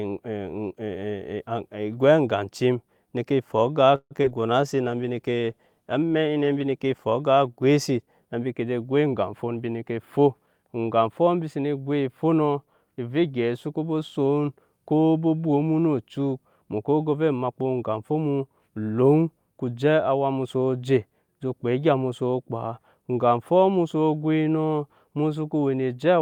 goi aga ecim ne ke fu agaa ke gonasi na bi ne ke amɛk anyi nɛ mbi ne ke fu aga goisi na mbi ke je goi aga fo embi ne ke fo, ega foo embi sene goi efo nɔ ovɛ egyai soko bo son ko o bo bwop mu o no ocuk emu ko go ovɛ emakpa oŋga fo mu olɔŋ ko je awa mu soo je, je kpa egya mu soo kpa oga fo mu so goi nɔ emu soko we no je